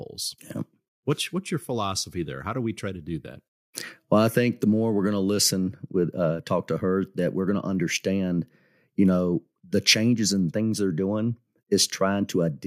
apples. Yeah, What's what's your philosophy there? How do we try to do that? Well, I think the more we're going to listen with uh, talk to her, that we're going to understand, you know, the changes and things they're doing is trying to